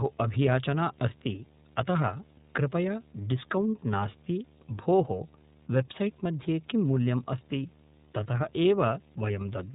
अभियाचना अस्ति अतः कृपया डिस्कौण्ट् नास्ति भोः वेब्सैट् मध्ये किं मूल्यम् अस्ति ततः एव वयं दद्मः